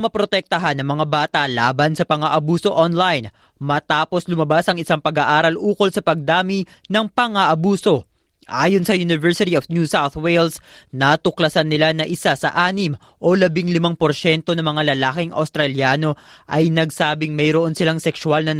maprotektahan ang mga bata laban sa pang-aabuso online matapos lumabas ang isang pag-aaral ukol sa pagdami ng pang-aabuso Ayon sa University of New South Wales, natuklasan nila na isa sa anim o labing limang porsyento ng mga lalaking Australiano ay nagsabing mayroon silang sexual